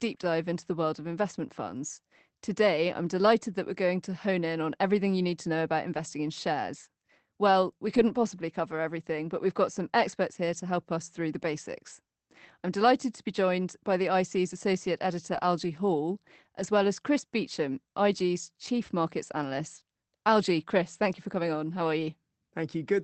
deep dive into the world of investment funds. Today, I'm delighted that we're going to hone in on everything you need to know about investing in shares. Well, we couldn't possibly cover everything, but we've got some experts here to help us through the basics. I'm delighted to be joined by the IC's Associate Editor Algy Hall, as well as Chris Beauchamp, IG's Chief Markets Analyst. Algy, Chris, thank you for coming on. How are you? Thank you. Good.